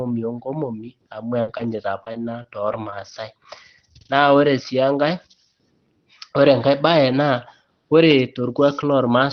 ake